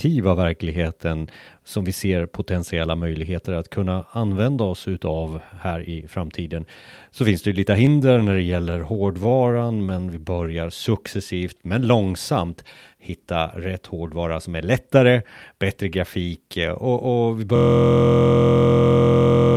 verkligheten som vi ser potentiella möjligheter att kunna använda oss utav här i framtiden, så finns det ju lite hinder när det gäller hårdvaran, men vi börjar successivt men långsamt hitta rätt hårdvara som är lättare, bättre grafik eh, och, och vi börjar